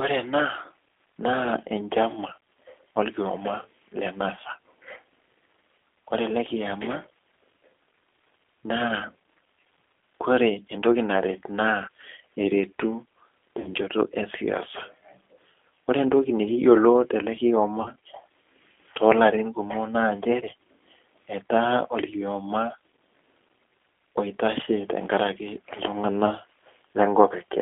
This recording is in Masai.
Ore ena naa enchama olkioma led NASA ore ele kiama naa kore entoki naret naa eretu tenchoto esiasa ore entoki nikiyiolo tele kioma tolarin kumok naanchere etaa olkioma oitashe tenkaraki iltung'ana lenkop e